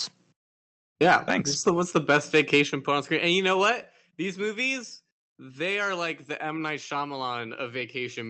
Yeah, thanks. The, what's the best vacation put on screen? And you know what? These movies, they are like the M Night Shyamalan of vacation